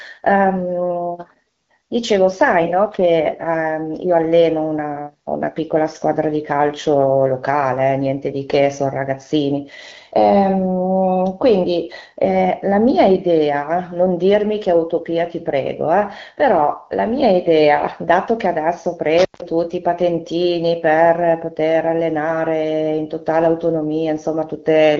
ehm, Dicevo, sai, no, che ehm, io alleno una, una piccola squadra di calcio locale, eh, niente di che, sono ragazzini. Ehm, quindi eh, la mia idea, non dirmi che è utopia, ti prego, eh, però la mia idea, dato che adesso ho preso tutti i patentini per poter allenare in totale autonomia, insomma, tutte